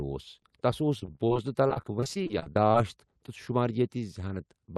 اوس، تس ٲس بوزنہٕ تلہٕ اکھ ؤسیع یادداشت تہٕ شُماریٲتی ذہانت